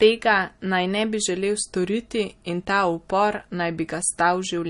tega naj ne bi želel storiti in ta upor naj bi ga stal